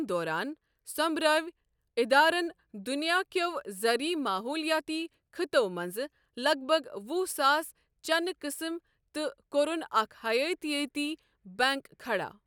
دوران، سومبرٲو ادارن دنیاہ كیو زرعی ماحولیٲتی خطو منٛزٕ لگ بگ وُہ ساس چنہٕ قٕسم تہٕ كورُن اكھ حیٲتیٲتی بنٛک كھڈا۔